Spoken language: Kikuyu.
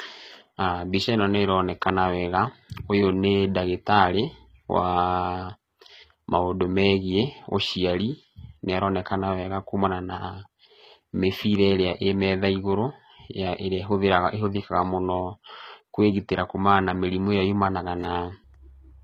Mbica ĩno nĩronekana wega, ũyũ nĩ ndagĩtarĩ wa, maũndũ megiĩ ũciari, nĩaronekana wega kũmana na mĩbira ĩrĩa ĩ metha igũrũ ĩrĩa ĩhũthĩraga ĩhũthĩkaga mũno kũmana na kwĩgitĩra kumana na mĩrimũ ĩrĩa yumanaga na,